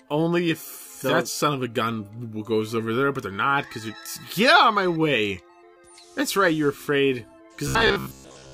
Only if the... that son of a gun goes over there, but they're not because it's get out of my way. That's right, you're afraid because I have